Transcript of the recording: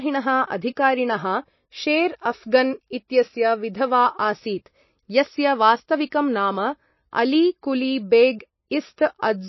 अधिकारिणः, शेर् अफ्घन् इत्यस्य विधवा आसीत्, यस्य वास्तविकं नाम अली कुली बेग् इस्त्'अज्लु